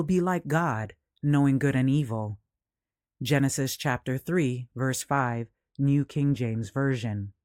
be like God, knowing good and evil. Genesis chapter 3, verse 5, New King James Version.